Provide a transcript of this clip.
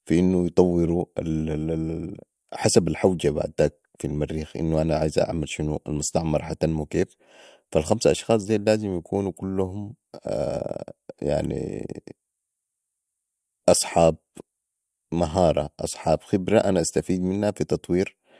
في انو يطورو حسب الحوجه بعداك في المريخ انو أنا عايز أعمل شنو المستعمره ح تنمو كيف فا الخمسه اشخاص ديل لازم يكونو كلهم اصحاب مهارة أصحاب خبره أنا استفيد منها في تطوير